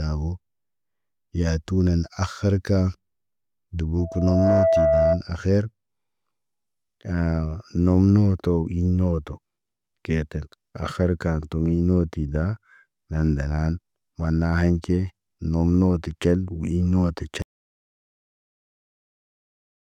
tabo, yatu nan akhar ka, dubu kunoŋg no tidan akher. Taha nom noto im nooto. Te tan, akhar kan, tu minotida, naan ndalaan, wan na ahin